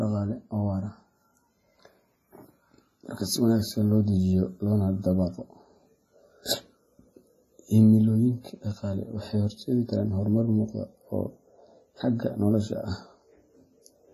dhaqaale oo waara. Marka si wanaagsan loo dejiyo loona dabaqo, himilooyinka dhaqaale waxay horseedi karaan horumar muuqda oo xagga nolosha ah,